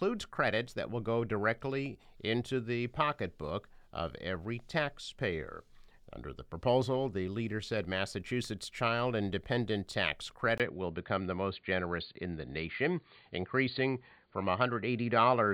credits that will go directly into the pocketbook of every taxpayer. Under the proposal, the leader said Massachusetts child and dependent tax credit will become the most generous in the nation, increasing from $180